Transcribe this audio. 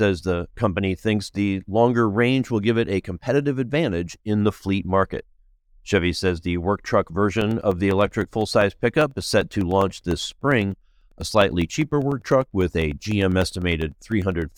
says the company thinks the longer range will give it a competitive advantage in the fleet market. Chevy says the work truck version of the electric full size pickup is set to launch this spring. A slightly cheaper work truck with a GM estimated 350